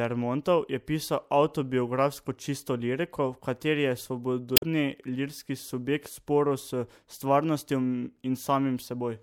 Lermontov je pisal avtobiografsko, čisto liriko, v kateri je svobodoljubni lirski subjekt v sporu s stvarnostjo in samim seboj.